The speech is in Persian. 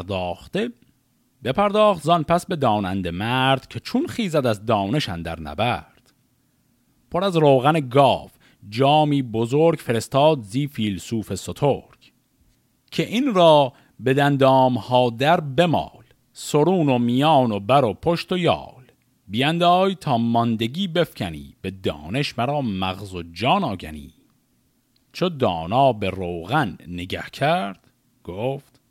پرداخته پرداخت زان پس به دانند مرد که چون خیزد از دانش اندر نبرد پر از روغن گاو جامی بزرگ فرستاد زی فیلسوف سترک که این را به دندام ها در بمال سرون و میان و بر و پشت و یال بیندای تا ماندگی بفکنی به دانش مرا مغز و جان آگنی چو دانا به روغن نگه کرد گفت